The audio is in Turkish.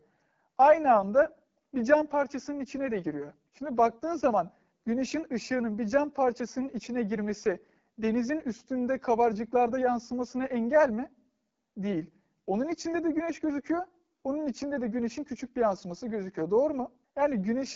Aynı anda bir cam parçasının içine de giriyor. Şimdi baktığın zaman güneşin ışığının bir cam parçasının içine girmesi denizin üstünde kabarcıklarda yansımasına engel mi? Değil. Onun içinde de güneş gözüküyor. Onun içinde de güneşin küçük bir yansıması gözüküyor. Doğru mu? Yani güneşin